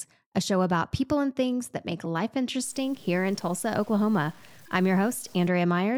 a show about people and things that make life interesting here in Tulsa, Oklahoma. I'm your host, Andrea Myers,